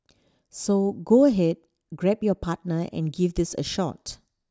so go ahead grab your partner and give these a shot